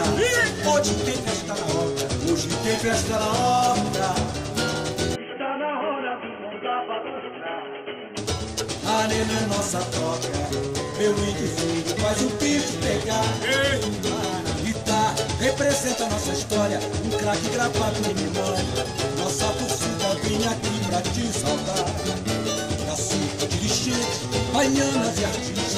esquentar Hoje tem festa na roda Hoje tem festa na obra Está na hora do mundo a balançar A arena é nossa toca Meu índio faz o bicho pegar Guitar representa nossa história Um craque gravado em memória Nossa torcida vem aqui pra te saudar de dirigente, baianas e artistas